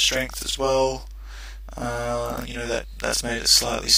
strength as well. Uh, you know that that's made it slightly